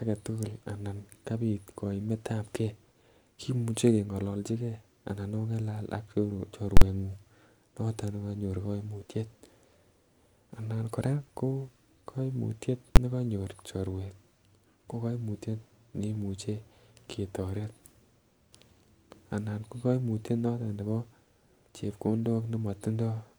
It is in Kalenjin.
aketukul anan kabit koimetab gee kimuche kengololjigee anan ongalal ak chorwenguny noton nekonyor koimutyet anan Koraa koo koimutyet nekonyor chorwet ko koimutyet nekimuche ketoret anan ko koimutyet noton nebo chepkondok nemotindo